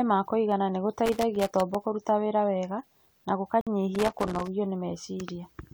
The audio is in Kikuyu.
ma kũigana nĩ gũteithagia tombo kũruta wĩra wega, na gũkanyihia kũnogio nĩ meciria.